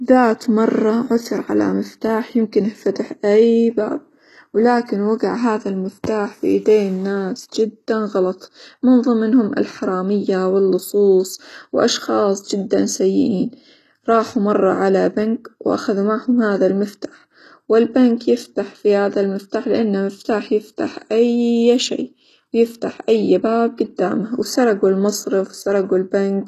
ذات مرة عثر على مفتاح يمكنه فتح أي باب، ولكن وقع هذا المفتاح في إيدين ناس جدًا غلط، من ظمنهم الحرامية، واللصوص وأشخاص جدًا سيئين، راحوا مرة على بنك، وأخذوا معهم هذا المفتاح، والبنك يفتح فيه هذا المفتاح لإنه مفتاح يفتح أي شي، يفتح أي باب قدامه، وسرقوا المصرف، وسرقوا البنك،